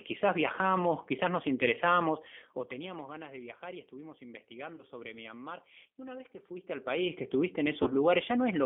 Quizás viajamos, quizás nos interesamos o teníamos ganas de viajar y estuvimos investigando sobre Myanmar. Y una vez que fuiste al país, que estuviste en esos lugares, ya no es lo